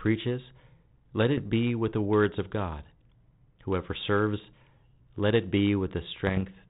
preaches, let it be with the words of God. Whoever serves, let it be with the strength